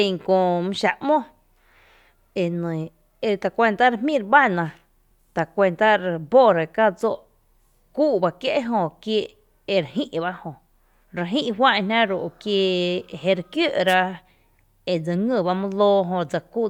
köö xáa’ ‘mo eta kuanta re jmí re báná re bóra kää dsóó’ kúu’ bá kié’ ejö kie re jï’ bá ejö, re jï’ juá’n jná ru’ kie jeri kióó’ra edse ngý ba my lǿǿ jö dse kú